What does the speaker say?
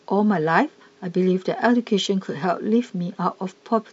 all my life I believed that education could help lift me out of poverty